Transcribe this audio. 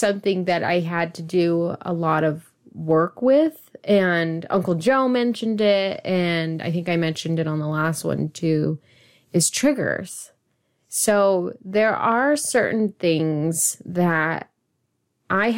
something that I had to do a lot of work with. And Uncle Joe mentioned it. And I think I mentioned it on the last one too is triggers. So there are certain things that I